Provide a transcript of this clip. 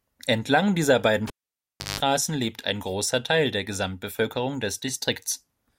Entlang dieser beiden Verbindungsstraßen lebt ein großer Teil der Gesamtbevölkerung des Distrikts.